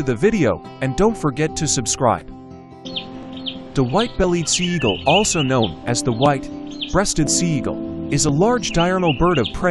the video and don't forget to subscribe. The white-bellied sea eagle, also known as the white-breasted sea eagle, is a large diurnal bird of prey